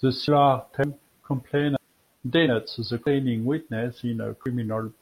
The similar term "complainant" denotes the complaining witness in a criminal